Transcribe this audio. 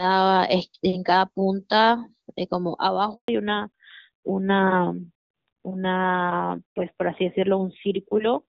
cada es- en cada punta eh, como abajo hay una una mm, una pues por así decirlo un círculo